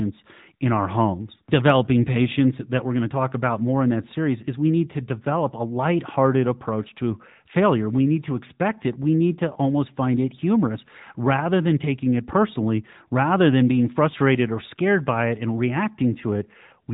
in our homes. Developing patience that we're going to talk about more in that series is we need to develop a light-hearted approach to failure. We need to expect it. We need to almost find it humorous rather than taking it personally, rather than being frustrated or scared by it and reacting to it. We